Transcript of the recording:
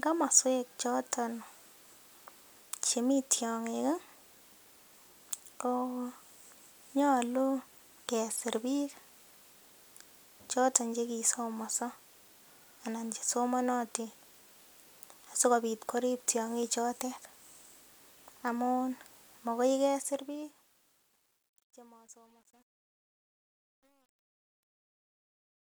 komoswek choton chemi tiong'ik konyolu kesir biik choto che kisomonso anan chesomanotin asikobit korib tiong'ichotet amun mogoi kesir biik che masomonso. Mi ng'oyondit